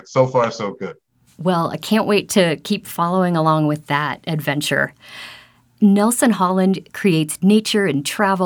So far, so good. Well, I can't wait to keep following along with that adventure. Nelson Holland creates nature and travel